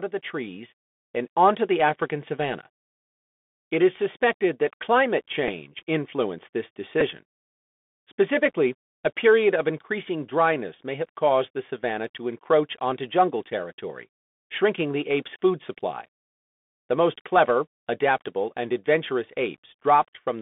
of the trees and onto the African savanna. It is suspected that climate change influenced this decision. Specifically, a period of increasing dryness may have caused the savanna to encroach onto jungle territory, shrinking the ape's food supply. The most clever, adaptable, and adventurous apes dropped from